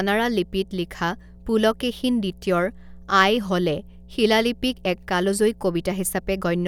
কানাড়া লিপিত লিখা পুলকেশীন দ্বিতীয়ৰ আইহ'লে শিলালিপিক এক কালজয়ী কবিতা হিচাপে গণ্য